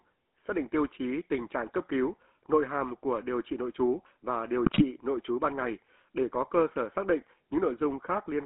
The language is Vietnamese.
xác định tiêu chí tình trạng cấp cứu, nội hàm của điều trị nội trú và điều trị nội trú ban ngày để có cơ sở xác định những nội dung khác liên